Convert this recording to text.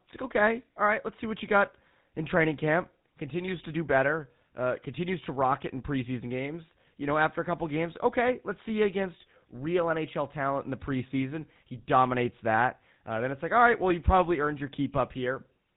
It's like, okay, all right, let's see what you got in training camp. Continues to do better. Uh, continues to rock it in preseason games. You know, after a couple games, okay, let's see you against real NHL talent in the preseason. He dominates that. Uh, then it's like, all right, well, you probably earned your keep up here.